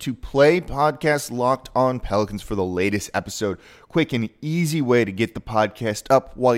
to play podcast Locked On Pelicans for the latest episode. Quick and easy way to get the podcast up while